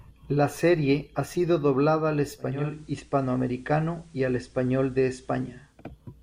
La serie ha sido doblada al español hispanoamericano y al español de España.